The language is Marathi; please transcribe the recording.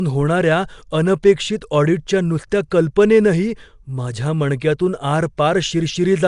होणाऱ्या अनपेक्षित ऑडीटच्या नुसत्या कल्पनेनंही माझ्या मणक्यातून आरपार शिरशिरी